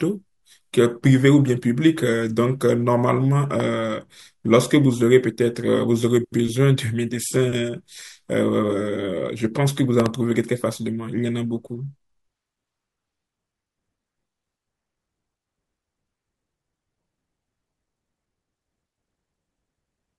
que privés ou bien publics. Euh, donc euh, normalement, euh, lorsque vous aurez peut-être euh, vous aurez besoin d'un médecin, euh, euh, je pense que vous en trouverez très facilement. Il y en a beaucoup.